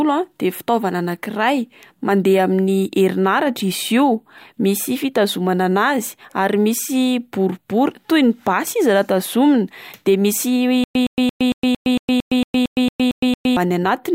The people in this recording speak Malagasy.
a de fitaovana anak'iray mandeha amin'ny herin'aratra izy io misy fitazomana an'azy ary misy boribory toy ny basy izy raha tazomina, de misy avany anatiny